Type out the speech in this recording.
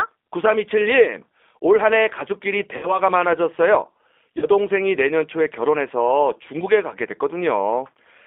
9327님, 올 한 해 가족끼리 대화가 많아졌어요. 여동생이 내년 초에 결혼해서 중국에 가게 됐거든요.